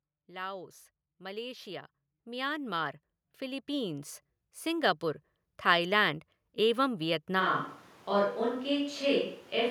Laos, Malaysia, Myanmar, Philippines, Singapore, Thailand एवं Vietnam और उनके छह एफ़